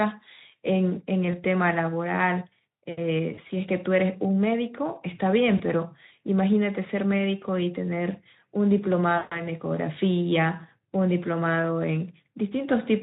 en, en el tema laboral. Eh, si es que tú eres un médico, está bien, pero imagínate ser médico y tener un diplomado en ecografía, un diplomado en distintos tipos